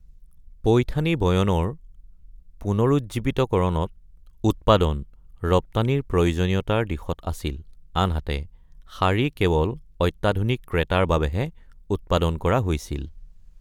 পৈথানী বয়নৰ পুনৰুজ্জীৱিতকৰণত উৎপাদন ৰপ্তানিৰ প্ৰয়োজনীয়তাৰ দিশত আছিল আনহাতে শাৰী কেৱল অত্যাধুনিক ক্ৰেতাৰ বাবেহে উৎপাদন কৰা হৈছিল।